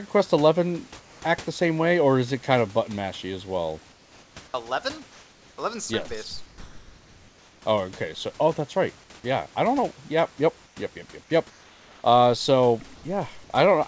Quest Eleven act the same way, or is it kind of button mashy as well? Eleven. Eleven yes. Oh, okay. So, oh, that's right. Yeah, I don't know. Yep, yep, yep, yep, yep, yep. Uh, so yeah, I don't,